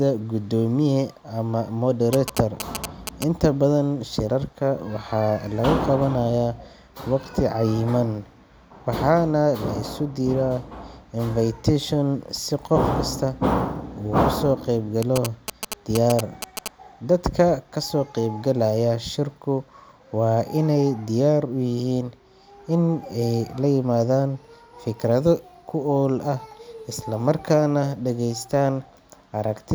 guddoomiye ama moderator. Inta badan shirarka waxaa lagu qabanayaa waqti cayiman, waxaana la isu diraa invitation si qof kasta uu uga soo qaybgalo diyaar. Dadka ka soo qaybgalaya shirku waa inay diyaar u yihiin in ay la yimaadaan fikrado wax ku ool ah, isla markaana dhagaystaan aragtida